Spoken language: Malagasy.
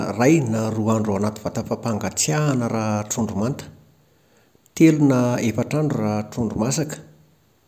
iray na roa andro anaty vata fampangatsiahana raha trondro manta. Telo na efatra andro raha trondro masaka.